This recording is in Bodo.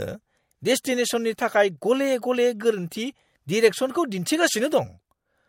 डेस्टिनेशननि थाखाय गले-गले गोरोन्थि डिरेक्सनखौ दिन्थिगासिनो दं।